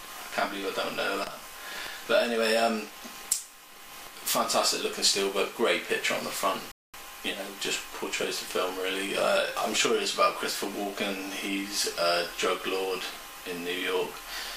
can't believe I don't know that. But anyway, um, fantastic looking steelbook, great picture on the front you know, just portrays the film really. Uh, I'm sure it's about Christopher Walken. He's a drug lord in New York.